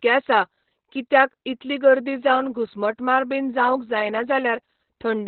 आसा कित्याक इतली गर्दी जावन घुस्मटमार बीन जावंक जायना जाल्यार